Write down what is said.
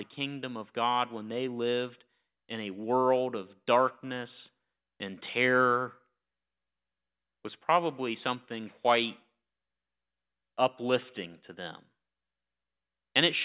the kingdom of God when they lived in a world of darkness and terror was probably something quite uplifting to them. And it